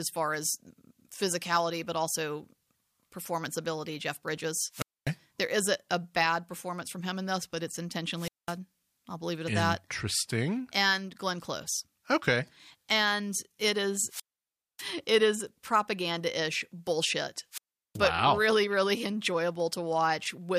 as far as physicality, but also performance ability, Jeff Bridges. There is a, a bad performance from him in this, but it's intentionally bad. I'll believe it at that. Interesting. And Glenn Close. Okay. And it is it is propaganda-ish bullshit but wow. really, really enjoyable to watch with